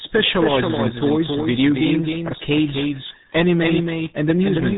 It specializes in toys, video games, arcades, anime, and amusement